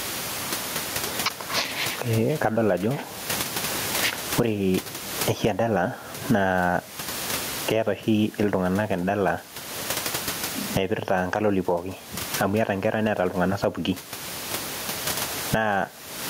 Ee kadol ajo ore oshi endala naa keeta oshi iltung'anak endala naipirta nkaloli pookin amu eeta nkera neeta iltung'anak sapukin, naa